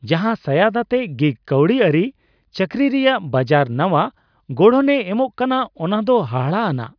ᱡᱟᱦᱟᱸ ᱥᱟᱸᱭᱟᱫᱽ ᱟᱛᱮ ᱜᱤᱜ ᱠᱟᱹᱣᱰᱤᱟᱹᱨᱤ ᱪᱟᱹᱠᱨᱤ ᱨᱮᱭᱟᱜ ᱵᱟᱡᱟᱨ ᱱᱟᱶᱟ ᱜᱚᱲᱦᱚᱱᱮ ᱮᱢᱟᱜ ᱠᱟᱱᱟ ᱚᱱᱟ ᱫᱚ ᱦᱟᱦᱟᱲᱟᱼᱟᱱᱟᱜ ᱾